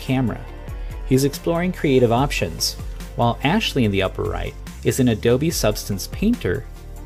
camera. He's exploring creative options, while Ashley in the upper right is in Adobe Substance Painter